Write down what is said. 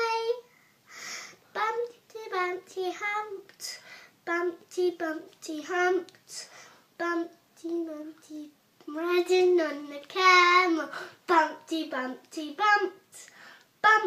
Bumpty, bumpty, humped, bumpty, bumpty, humped, bumpty, bumpty, riding on the camel, bumpty, bumpty, bumped,